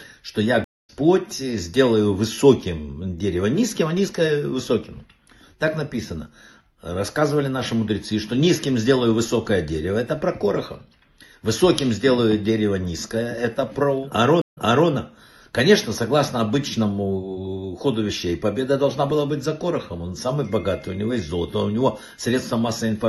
что я, Господь, сделаю высоким дерево низким, а низкое высоким». Так написано. Рассказывали наши мудрецы, что низким сделаю высокое дерево. Это про Короха. Высоким сделаю дерево низкое. Это про Арона. Конечно, согласно обычному ходу вещей, победа должна была быть за Корохом. Он самый богатый, у него есть золото, у него средства массовой